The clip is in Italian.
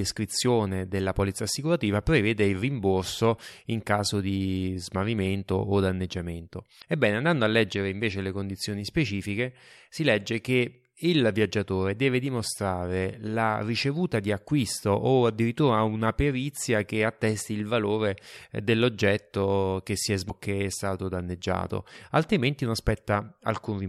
descrizione della polizza assicurativa prevede il rimborso in caso di smarrimento o danneggiamento. Ebbene, andando a leggere invece le condizioni specifiche, si legge che il viaggiatore deve dimostrare la ricevuta di acquisto o addirittura una perizia che attesti il valore eh, dell'oggetto che si è o che è stato danneggiato, altrimenti non aspetta alcun